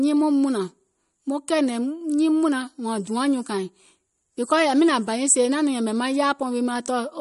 nyiiŋ mɔɔ̀ŋ mùnlȧŋ, muŋ kɛ̀ɛ̀nɛ̀ŋ nyiiŋ mùnlaŋ, wȧȧŋ duȧŋ nyuùŋ kȧìŋ, because yȧwi nȧȧŋ bȧ nyiŋ sèè e naȧŋ nɔŋ yɛ̀mɛ̀ maŋ yaȧkpɔɔ miiŋ maŋ tɔɔ̀ wo